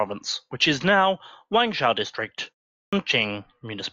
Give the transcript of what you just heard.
Province, which is now Wanzhou District, Chongqing Municipality.